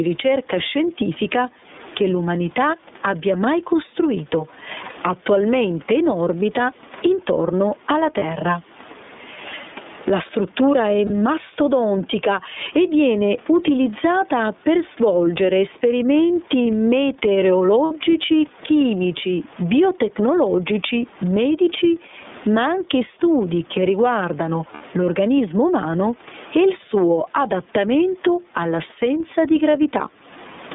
ricerca scientifica che l'umanità abbia mai costruito, attualmente in orbita intorno alla Terra. La struttura è mastodontica e viene utilizzata per svolgere esperimenti meteorologici, chimici, biotecnologici, medici, ma anche studi che riguardano l'organismo umano e il suo adattamento all'assenza di gravità.